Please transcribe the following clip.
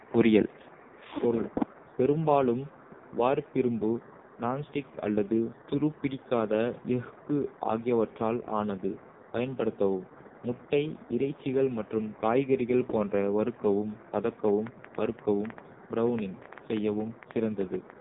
பொரியல். பொருள்: பெரும்பாலும் வார்ப்பிரும்பு, நான்ஸ்டிக் அல்லது துருப்பிடிக்காத எஃகு ஆகியவற்றால் ஆனது. பயன்படுத்தவும் முட்டை, இறைச்சிகள் மற்றும் காய்கறிகள் போன்ற வறுக்கவும், வதக்கவும், வறுக்கவும், பிரவுனிங் செய்யவும் சிறந்தது.